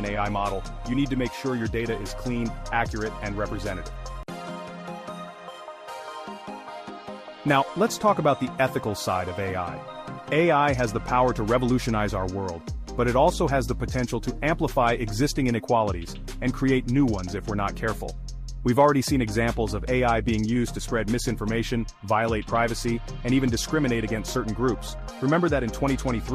an AI model, you need to make sure your data is clean, accurate, and representative. Now, let's talk about the ethical side of AI. AI has the power to revolutionize our world, but it also has the potential to amplify existing inequalities and create new ones if we're not careful. We've already seen examples of AI being used to spread misinformation, violate privacy, and even discriminate against certain groups. Remember that in 2023,